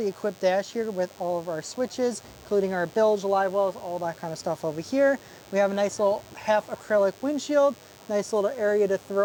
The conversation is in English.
equipped dash here with all of our switches, including our bilge, live wells, all that kind of stuff over here. We have a nice little half acrylic windshield, Nice little area to throw